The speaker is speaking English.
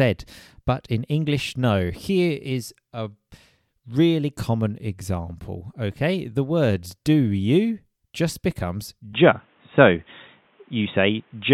said. But in English, no. Here is a really common example. Okay, the words do you just becomes ja. So you say ja